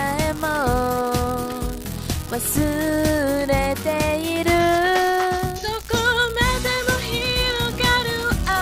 えも忘れているどこまでも広がる